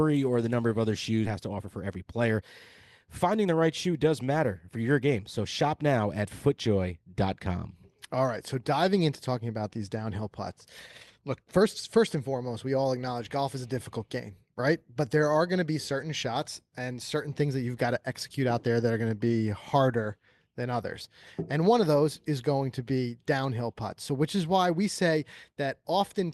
or the number of other shoes has to offer for every player finding the right shoe does matter for your game. So shop now at footjoy.com. All right, so diving into talking about these downhill putts. Look, first first and foremost, we all acknowledge golf is a difficult game, right? But there are going to be certain shots and certain things that you've got to execute out there that are going to be harder than others. And one of those is going to be downhill putts. So, which is why we say that oftentimes